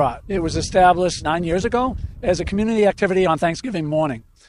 Trot. It was established nine years ago as a community activity on Thanksgiving morning.